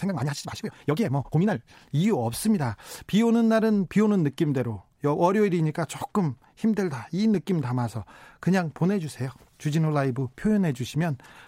생각 많이 하시지 마시고요. 여기에 뭐 고민할 이유 없습니다. 비 오는 날은 비 오는 느낌대로 월요일이니까 조금 힘들다. 이 느낌 담아서 그냥 보내주세요. 주진우 라이브 표현해 주시면,